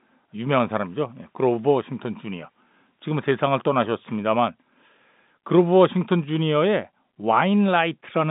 유명한 사람이죠. 예, 그로브 워싱턴 주니어. 지금 세상을 떠나셨습니다만 그로브 워싱턴 주니어의 와인 라이트라는